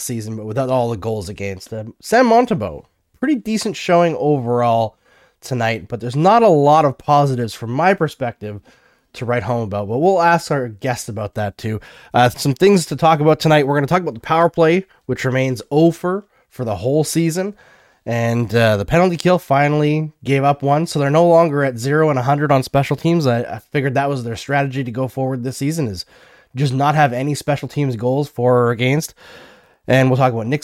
season, but without all the goals against them. Sam Montembeault, pretty decent showing overall tonight, but there's not a lot of positives from my perspective to write home about. But we'll ask our guest about that too. Uh, some things to talk about tonight. We're going to talk about the power play, which remains over for the whole season. And uh, the penalty kill finally gave up one, so they're no longer at zero and 100 on special teams. I, I figured that was their strategy to go forward this season is just not have any special teams goals for or against. And we'll talk about Nick